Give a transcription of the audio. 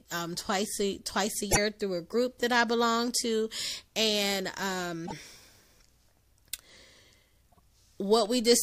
um, twice a, twice a year through a group that I belong to, and um, what we